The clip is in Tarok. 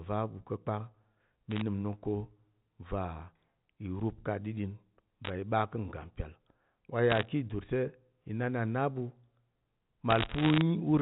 va̱ a ɓu ko pa̱ mí nəm inok ko va̱ i rup ka aɗiɗin na a ɓa ka̱ ngga mpyal. Ɓu a ya ka̱ ndur te inan a na ɓu, màl pu nyi, u